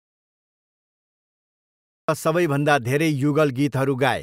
सबैभन्दा धेरै युगल गीतहरू गाए।